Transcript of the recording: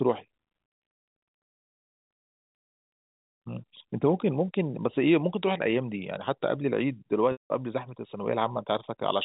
تروحي مم. انت ممكن ممكن بس ايه ممكن تروح الايام دي يعني حتى قبل العيد دلوقتي وقبل زحمه الثانويه العامه انت عارفك على